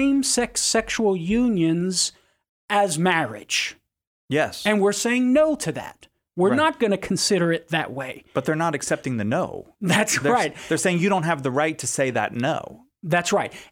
sex sexual unions as marriage. Yes. And we're saying no to that. We're right. not going to consider it that way. But they're not accepting the no. That's they're, right. They're saying you don't have the right to say that no. That's right.